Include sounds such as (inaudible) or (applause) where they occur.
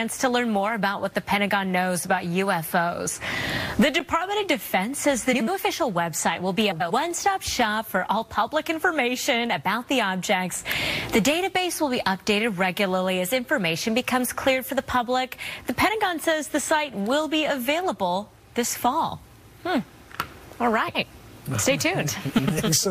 to learn more about what the Pentagon knows about UFOs. The Department of Defense says the new official website will be a one-stop shop for all public information about the objects. The database will be updated regularly as information becomes cleared for the public. The Pentagon says the site will be available this fall. Hmm. All right. Stay (laughs) tuned. Thanks so